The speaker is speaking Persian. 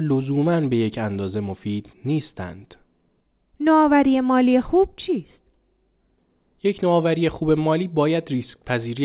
لزوما به یک اندازه مفید نیستند. نوآوری مالی خوب چیست؟ یک نوآوری خوب مالی باید ریسک پذیری